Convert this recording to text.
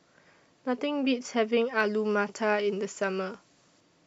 Nothing Beats having Alu Matar in The Summer